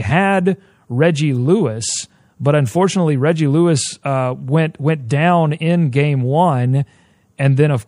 had Reggie Lewis but unfortunately, Reggie Lewis uh, went went down in game one, and then of